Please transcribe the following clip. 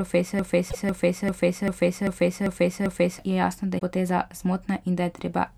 profesorji je jasno, da hipoteza zmotna in da je treba